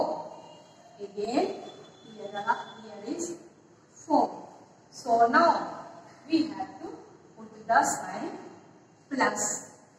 Again, here, here is 4. So now, we have to put the sign plus